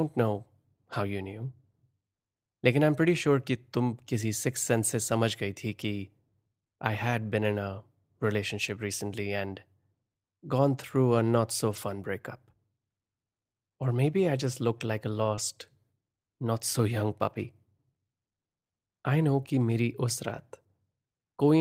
don't know how you knew लेकिन I am pretty sure कि तुम किसी सिक्स सेंस से समझ गई थी कि I had been in a relationship recently and gone through a not so fun breakup और maybe I just look like a lost not so young puppy I know कि मेरी उस रात कोई